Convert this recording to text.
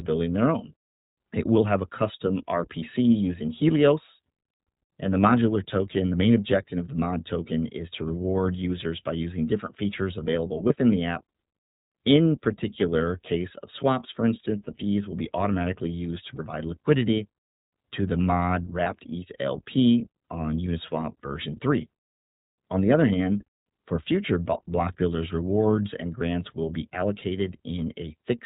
building their own. It will have a custom RPC using Helios. And the modular token, the main objective of the mod token is to reward users by using different features available within the app in particular case of swaps, for instance, the fees will be automatically used to provide liquidity to the mod wrapped ETH LP on Uniswap version 3. On the other hand, for future block builders, rewards and grants will be allocated in a fixed